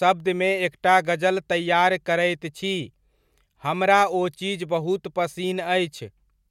शब्दमे एकटा गज़ल तैआर करैत छी, हमरा ओ चीज बहुत पसिन अछि।